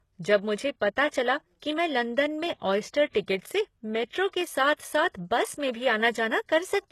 जब मुझे पता चला कि मैं लंदन में ऑयस्टर टिकट से मेट्रो के साथ साथ बस में भी आना जाना कर सकती